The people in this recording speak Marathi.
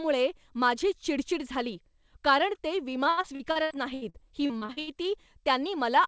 बिलामुळे माझी चिडचिड झाली कारण ते विमा स्वीकारत नाहीत ही माहिती त्यांनी मला